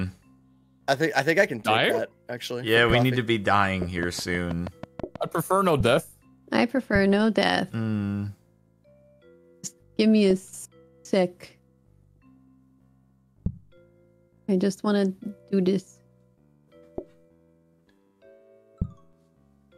I think I think I can take that actually. Yeah, we coffee. need to be dying here soon. I prefer no death. I prefer no death. Mm. Just give me a sick. I just want to do this.